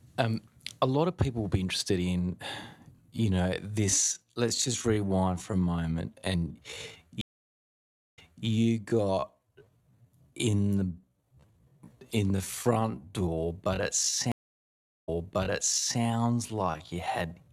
um, a lot of people will be interested in, you know, this. Let's just rewind for a moment. And you got in the in the front door, but it sounds like you had